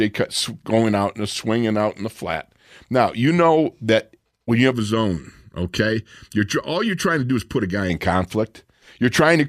Najee going out and swinging out in the flat. Now, you know that when you have a zone, okay? You're tr- all you're trying to do is put a guy in conflict. You're trying to